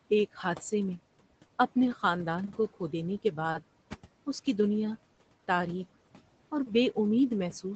ایک حادثے میں اپنے خاندان کو کھو دینے کے بعد اس کی دنیا تاریک اور بے امید محسوس